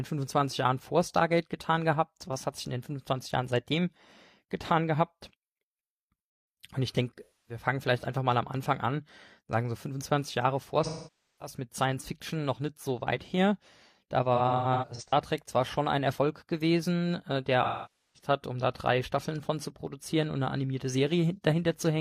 25 Jahren vor Stargate getan gehabt? Was hat sich in den 25 Jahren seitdem getan gehabt? Und ich denke, fangen vielleicht einfach mal am Anfang an. Sagen so 25 Jahre vor mit Science Fiction noch nicht so weit her. Da war Star Trek zwar schon ein Erfolg gewesen, äh, der hat, um da drei Staffeln von zu produzieren und eine animierte Serie dahinter zu